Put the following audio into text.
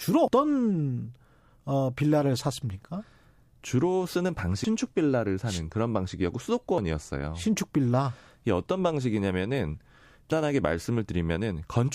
주로 어떤 어 빌라를 샀습니까? 주로 쓰는 방식이 신축 빌라를 사는 그런 방식이었고 수도권이었어요. 신축 빌라. 이 어떤 방식이냐면은 좀 간단하게 말씀을 드리면은